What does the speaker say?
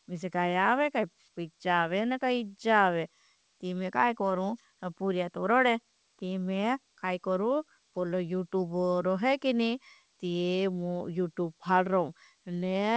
सीखे। हाओगी वाद काई पिज्जा आओगीवास नहीं होगी ये ती मैं। कहाी करून कैओ पूर्या तो रोड ती मैं कैई करून के लिए। पूर्यो यूतू गो रोह है की नी? ती मू युटूब भाल रोहा वर